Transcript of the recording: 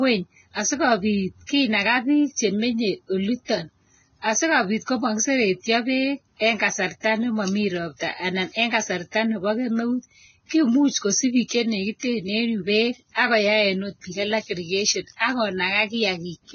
ngwony asikobiit kinagaa bik chemenye olitok. Asikobiit komokiser etyoo beek en kasartaa nemomi roptaa anan en kasarta neboo kemeut. Kimuch kosich bik chenegiten en yu beek, ak koyai irrigation ak konagaa kit agetugul